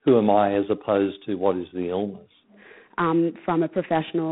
who am I as opposed to what is the illness. Um, from a professional